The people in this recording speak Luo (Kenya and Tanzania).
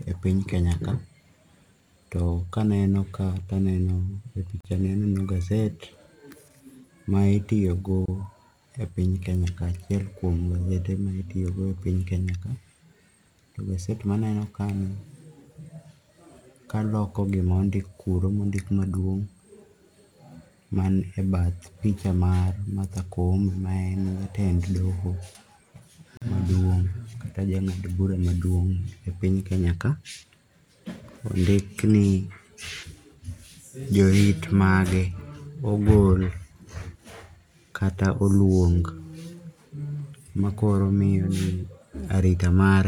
epiny Kenya ka. To kaneno ka taneno gaset ma itiyogo epiny Kenya ka, achiel kuom gasede mitiyogo e piny Kenya ka,e gaset maneno ka kaloko gima ondik kuro mondik maduong' man ebath picha mar Matha Koome maen jatend doho maduong' kata jang'ad bura maduong' epiny Kenya ka, ondik ni jorit mage ogol kata oluong makoro miyo ni arita mare